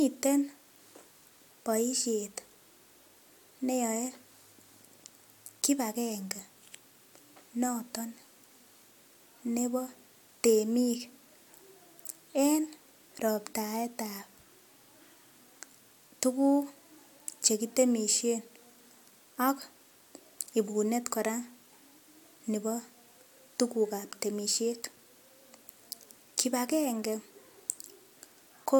Miten boisiet neyoe kipakennge noton nebo temik en roptaetab tuguk chekitemisien ak iibunet kora nebo tugukab temisiet kipakenge